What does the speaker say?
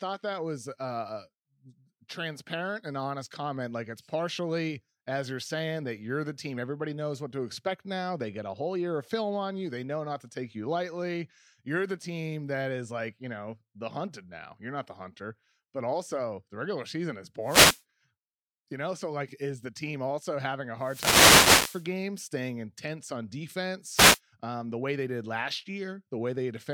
thought that was uh, transparent and honest comment. Like it's partially, as you're saying, that you're the team. Everybody knows what to expect now. They get a whole year of film on you. They know not to take you lightly. You're the team that is like, you know, the hunted now. You're not the hunter. But also, the regular season is boring. You know, so like, is the team also having a hard time getting up for games, staying intense on defense? Um, the way they did last year, the way they defended